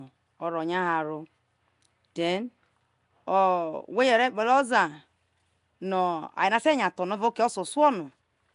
oro nya ha ro then o we ekpele oza no aye na te nya tho no evao oke oso suo no